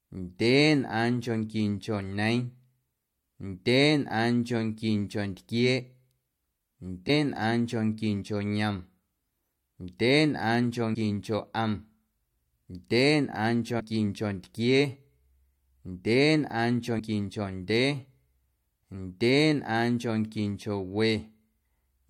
ndyeenꞌaaⁿnchonquincho ñeeⁿ, ndyeenꞌaaⁿnchonquincho ntquieeꞌ, ndyeenꞌaaⁿnchonquincho yom, ndyeenꞌaaⁿnchonquincho ꞌom, ndyeenꞌaaⁿnchonquincho ntquiee, ndyeenꞌaaⁿnchonquincho ndyee, ndyeenꞌaaⁿnchonquincho we,